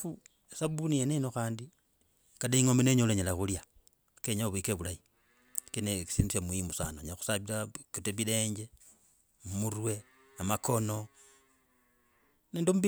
sabuni yene kandi kada engombe nenyola enyela kulia, kenya ovike vulahi. Keneyo shindu sha muhimu sana. Onyela khusabila kata vilenje. Murwe na amakono nende omumbili